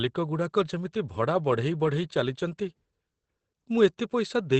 ମାଲିକଗୁଡ଼ାକ ଯେମିତି ଭଡ଼ା ବଢ଼େଇ ବଢ଼େଇ ଚାଲିଚନ୍ତି, ମୁଁ ଏତେ ପଇସା